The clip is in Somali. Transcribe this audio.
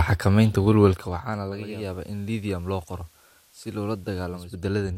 xakamaynta welwelka waxaana laga yaabaa in lithium loo qoro si loola dagaallamo isbeddellada